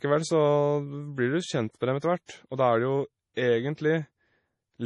allikevel så blir du kjent med dem etter hvert, og da er det jo egentlig